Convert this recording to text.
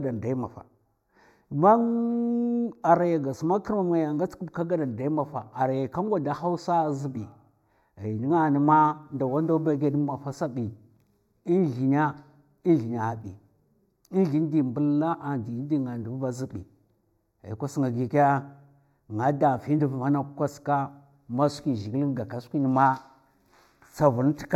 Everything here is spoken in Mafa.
gadan dai mafa mann arai gas ma kirmam ngaya ngats kba ka gadan dai mafa arai ka ngwada hausa az bai a nga nma ndawandaw ba a ghèd dai mafa a sabi nzlènè, nzlènè bi. nzlèn di mbla'a din ndi a ndav ba zbi ai kwas nga gikè? Nga dè findav manok kwas kè ma skwi zhègilè n'gaka skwin ma tsavun ntka